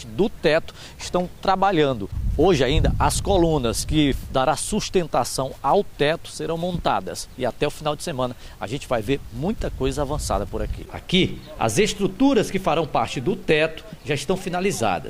do teto estão trabalhando. Hoje ainda, as colunas que dará sustentação ao teto serão montadas e até o final de semana a gente vai ver muita coisa avançada por aqui. Aqui, as estruturas que farão parte do teto já estão finalizadas.